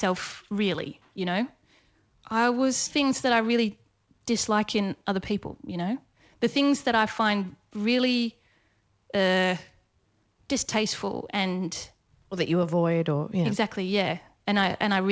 myself really, you know, I was things that I really dislike in other people, you know, the things that I find really. Uh, distasteful and or that you avoid or yeah. exactly yeah and i and i